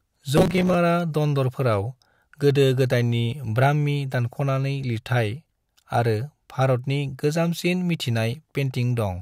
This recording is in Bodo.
ज'गीमारा दन्दरफोराव गोदो-गोदाइनि ब्राह्मी दानखनानै लिरथाइ आरो भारतनि गोजामसिन मिथिनाय पेन्टिं दं।